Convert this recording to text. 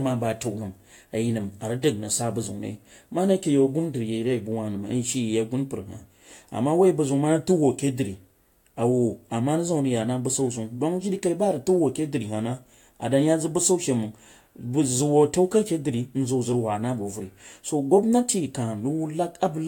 ama bang ataou nam a yeh nam a rig a rig nam a rig dang ni nrig sann bu zeun ma re kete you gundiri yeh ri wuh nam a yeh she yeh yeh gunmpar hah, ama wah bu zam na rig tau wuh keh dri a wuh ama zau a rig yahnah busha zeun dang jirikai ba a rig tau wuh keh dri nah na a dan yeh za bushu she mang bu zang wuh atau kai keu dri nzang wih zang rig wah nah bo vari, to gwabnati rig lan a bang